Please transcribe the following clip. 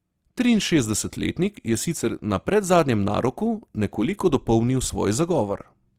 Triinšestdesetletnik je sicer na predzadnjem naroku nekoliko dopolnil svoj zagovor.